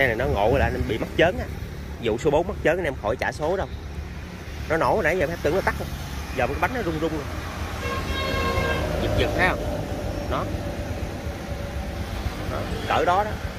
này nó ngộ là anh em bị mất chớn á vụ số 4 mất chớn anh em khỏi trả số đâu nó nổ nãy giờ phép tưởng nó tắt rồi. giờ cái bánh nó rung rung rồi. giật giật thấy không nó cỡ đó đó